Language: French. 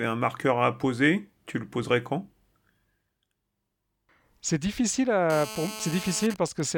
un marqueur à poser, tu le poserais quand c'est difficile, c'est difficile parce que c'est